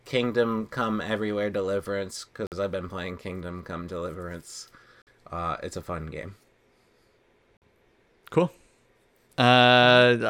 Kingdom Come Everywhere Deliverance because I've been playing Kingdom Come Deliverance. Uh, it's a fun game. Cool. Uh, uh,